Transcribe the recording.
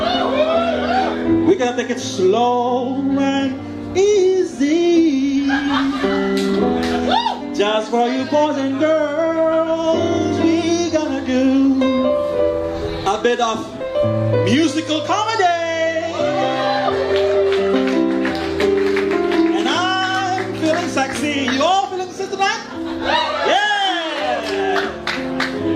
We're gonna take it slow and easy. Just for you boys and girls, we gonna do a bit of musical comedy.